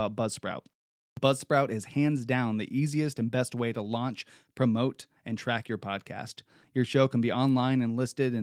about Buzzsprout. Buzzsprout is hands down the easiest and best way to launch, promote, and track your podcast. Your show can be online and listed in